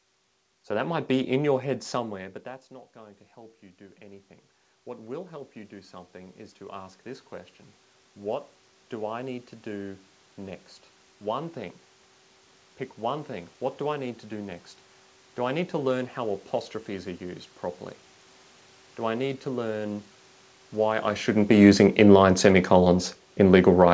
So that might be in your head somewhere, but that's not going to help you do anything. What will help you do something is to ask this question What do I need to do next? One thing. Pick one thing. What do I need to do next? Do I need to learn how apostrophes are used properly? Do I need to learn why I shouldn't be using inline semicolons in legal